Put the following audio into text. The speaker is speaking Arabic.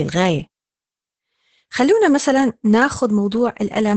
وللغاية خلونا مثلا ناخذ موضوع الألم